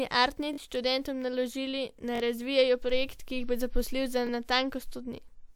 Artnet, študentom naložili, naj razvijejo projekt, ki jih bo zaposlil natanko sto dni.